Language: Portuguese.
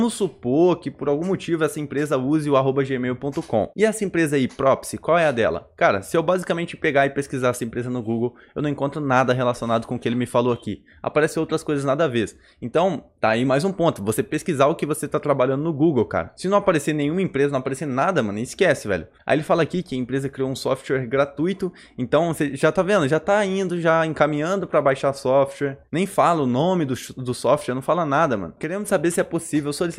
supor que por algum motivo essa empresa use o arroba gmail.com. E assim, essa empresa aí, Propsy, qual é a dela? Cara, se eu basicamente pegar e pesquisar essa empresa no Google, eu não encontro nada relacionado com o que ele me falou aqui. Aparecem outras coisas nada a ver. Então, tá aí mais um ponto. Você pesquisar o que você tá trabalhando no Google, cara. Se não aparecer nenhuma empresa, não aparecer nada, mano, esquece, velho. Aí ele fala aqui que a empresa criou um software gratuito. Então, você já tá vendo, já tá indo, já encaminhando para baixar software. Nem fala o nome do, do software, não fala nada, mano. Queremos saber se é possível solicitar